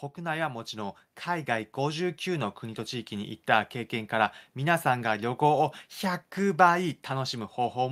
国内はもちろん海外59の国と地域に行った経験から皆さんが旅行を100倍楽しむ方法